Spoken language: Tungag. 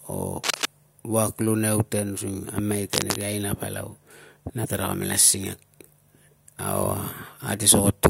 o wuak lu nei uten using a maiten i ri aina palau na tara ka mela singak. Au, a, ate sokotuk